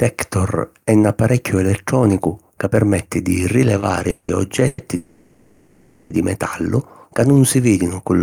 detector è 'n apparecchiu elettrònicu ca permetti di rilevari oggetti di metallu ca nun si vìdinu cu